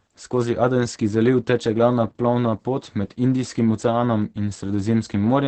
Skozi Adenski zaliv teče glavna plovna pot med Indijskim oceanom in Sredozemskim